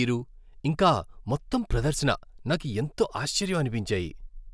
తీరు, ఇంకా మొత్తం ప్రదర్శన నాకు ఎంతో ఆశ్చర్యం అనిపించాయి.